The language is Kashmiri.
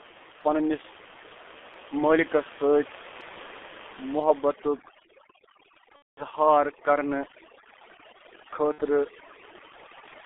علاقَس پٮ۪ٹھ نشان زد کرنہٕ تہٕ